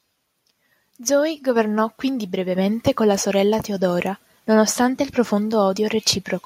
Zoe governò quindi brevemente con la sorella Teodora, nonostante il profondo odio reciproco.